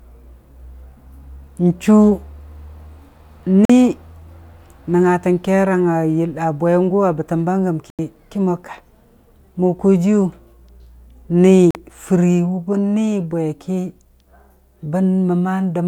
n'chuu ni nəngngatən keerang a bwengʊ a bətəm ba bagəm ki, ki mo kai, mo koojiyu ni furii wʊ bən ni bwe ki, bən məma